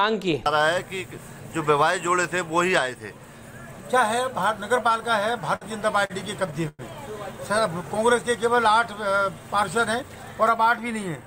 मांग की है कि जो विवाहित जोड़े थे वो ही आए थे क्या है भारत नगर पालिका है भारतीय जनता पार्टी के कब्जे में कांग्रेस के केवल आठ पार्षद हैं और अब आठ भी नहीं है